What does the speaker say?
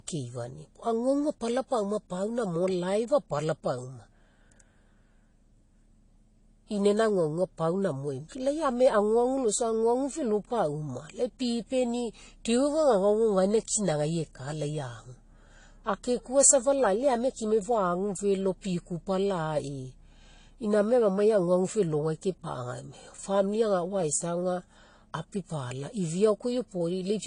imoi keifania, aguagu apala pauma pau namo life apala pauma. Inaina aguaguga pau namo aifania, kai laii amia aguagu loisa aguagu felo pauma. Laii pipeni deo ega gagaogo gaina kinagai ekaa laii agu. Akekua safa lai laii amai akimai fou agu felo pikupa lai. Inamai amamai aguagu felogai kepa